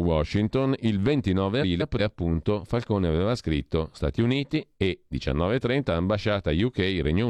Washington, il 29 aprile, appunto, Falcone aveva scritto Stati Uniti e 19.30 ambasciata UK Regno